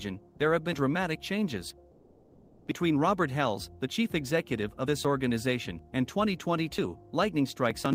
there have been dramatic changes. Between Robert Hells, the chief executive of this organization, and 2022, lightning strikes on